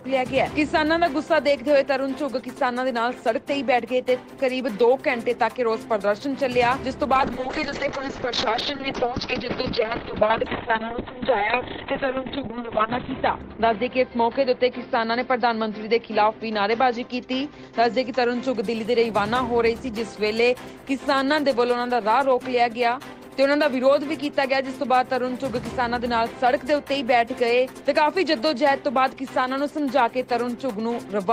ਲਿਆ ਗਿਆ ਕਿਸਾਨਾਂ ਦਾ ਗੁੱਸਾ ਦੇਖਦੇ ਹੋਏ ਤਰੁਣ ਝੁੱਗ ਕਿਸਾਨਾਂ ਦੇ ਨਾਲ ਸੜਕ ਤੇ ਹੀ ਬੈਠ ਗਏ ਤੇ ਕਰੀਬ 2 ਘੰਟੇ ਤੱਕ ਰੋਸ ਪ੍ਰਦਰਸ਼ਨ ਚੱਲਿਆ ਜਿਸ ਤੋਂ ਬਾਅਦ ਮੌਕੇ ਦੇ ਉੱਤੇ ਪੁਲਿਸ ਪ੍ਰਸ਼ਾਸਨ ਨੇ ਪਹੁੰਚ ਕੇ ਜਹਿਦ ਤੋਂ ਬਾਅਦ ਕਿਸਾਨਾਂ ਨੂੰ ਸਮਝਾਇਆ ਤੇ ਤਰੁਣ ਝੁੱਗ ਨੂੰ ਰਵਾਨਾ ਕੀਤਾ ਦੱਸਦੇ ਕਿ ਇਸ ਮੌਕੇ ਦੇ ਉੱਤੇ ਕਿਸਾਨਾਂ ਨੇ ਪ੍ਰਧਾਨ ਮੰਤਰੀ ਦੇ ਖਿਲਾਫ ਵੀ ਨਾਰੇਬਾਜ਼ੀ ਕੀਤੀ ਦੱਸਦੇ ਕਿ ਤਰੁਣ ਝੁੱਗ ਲੋਕ ਦਿੱਲੀ ਦੇ ਰਵਾਨਾ ਹੋ ਰਹੇ ਸੀ ਜਿਸ ਵੇਲੇ ਕਿਸਾਨਾਂ ਦੇ ਵੱਲੋਂ ਉਹਨਾਂ ਦਾ ਰਾਹ ਰੋਕ ਲਿਆ ਗਿਆ ਤੇ ਉਹਨਾਂ ਦਾ ਵਿਰੋਧ ਵੀ ਕੀਤਾ ਗਿਆ ਜਿਸ ਤੋਂ ਬਾਅਦ ਤਰੁਣ ਚੁਗ ਕਿਸਾਨਾਂ ਦੇ ਨਾਲ ਸੜਕ ਦੇ ਉੱਤੇ ਹੀ ਬੈਠ ਗਏ ਤੇ ਕਾਫੀ ਜਦੋਜਹਿਦ ਤੋਂ ਬਾਅਦ ਕਿਸਾਨਾਂ ਨੂੰ ਸਮਝਾ ਕੇ ਤਰੁਣ ਚੁਗ ਨੂੰ